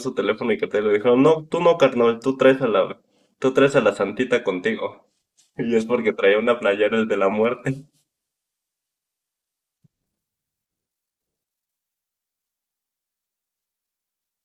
su teléfono y que te le dijeron, no, tú no, carnal, tú traes a la, tú traes a la santita contigo. Y es porque traía una playera el de la muerte.